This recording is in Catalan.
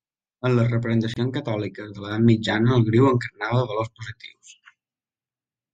En les representacions catòliques de l'edat mitjana, el griu encarnava valors positius.